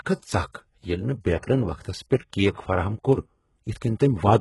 کھژ ژکھ ییٚلہ نہٕ بیکرن وقتس پیٹھ کیک فراہم کوٚر یتھ کٔنۍ تٔمۍ وعدٕ